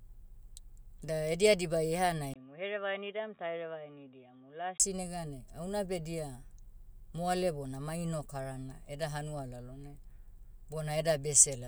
Da edia dibai ehanaimu. Ehereva henidam tahereva henidiamu lasi neganai, ah unabe dia, moale bona maino karana eda hanua lalonai. Bona eda bese